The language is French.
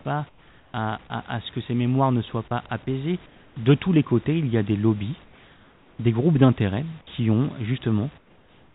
pas à, ce que ces mémoires ne soient pas apaisées. De tous les côtés, il y a des lobbies, des groupes d'intérêts qui ont justement